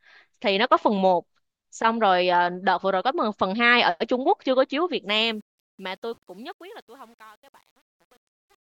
thì nó có phần một Xong rồi ờ, đợt vừa rồi có một phần 2 ở Trung Quốc chưa có chiếu Việt Nam mà tôi cũng nhất quyết là tôi không coi cái bản của bên Trung Quốc